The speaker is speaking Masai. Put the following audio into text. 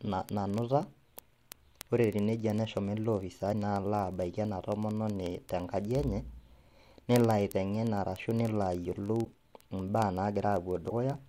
nanuta. Ore etiu neija neshomo ele ofisai naa aloabaiki ena tomononi tenkaji enye nelo aiteng'en arashu nelo ayiolou imbaa naagira apuo dukuya,